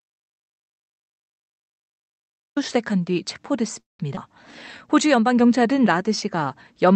압수수색한 뒤 체포됐습니다. 호주 연방경찰은 라드 씨가